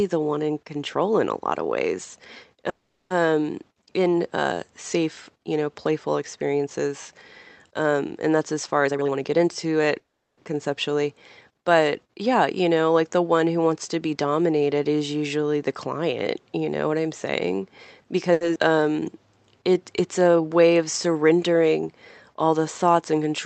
the one in control in a lot of ways. Um, in uh, safe, you know, playful experiences. Um, and that's as far as I really want to get into it conceptually. But yeah, you know, like the one who wants to be dominated is usually the client. You know what I'm saying? Because um, it it's a way of surrendering all the thoughts and controls